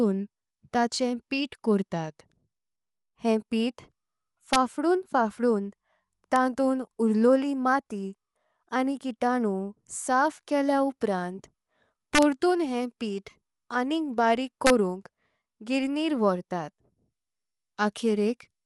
ताचे पीट कोर्तात हेम पीट फाफडून। फाफडून तांतून उरलोली मत्ती आनी किताणु साफ केले। अपरण्त पोरती हे पीट आनिक बारिक कोरुंक गिरनिर। वोरतात एकरेक